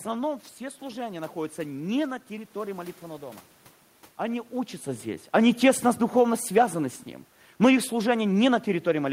основном все служения находятся не на территории молитвенного дома – они учатся здесь, они тесно духовно связаны с Ним. Но их служение не на территории молитвенного